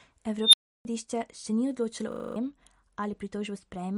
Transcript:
Evropsko sodišče še ni odločalo tem, ali pritožbo sprejme